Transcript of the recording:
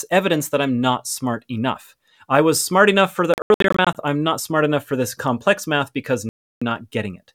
evidence that I'm not smart enough. I was smart enough for the earlier math. I'm not smart enough for this complex math because not getting it.